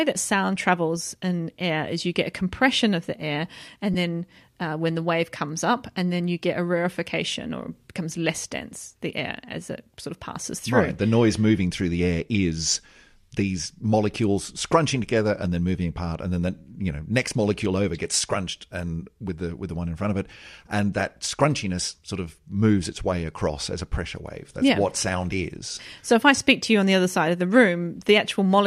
that sound travels in air is you get a compression of the air and then uh, when the wave comes up, and then you get a rarefaction or becomes less dense the air as it sort of passes through. Right. The noise moving through the air is these molecules scrunching together and then moving apart, and then the you know next molecule over gets scrunched and with the with the one in front of it, and that scrunchiness sort of moves its way across as a pressure wave. That's yeah. what sound is. So if I speak to you on the other side of the room, the actual